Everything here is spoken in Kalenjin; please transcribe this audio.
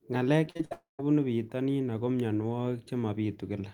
Ng'alek chechang' kopunu pitonin ako mianwogik che mapitu kila